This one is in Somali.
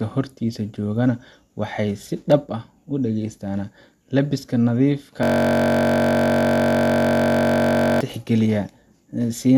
hortiisa joogana waxay si dhab ah u dhegeystaana. Labiska nadiifta tixgelin